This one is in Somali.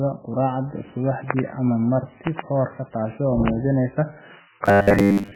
quracda subaxdi ama marti soorka taaso mujineysa qadarin